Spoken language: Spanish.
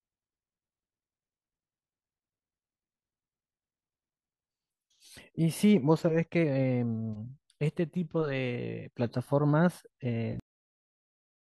Y sí, vos sabés que em, este tipo de plataformas, eh,